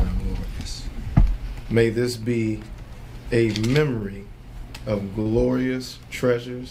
Lord. May this be a memory of glorious treasures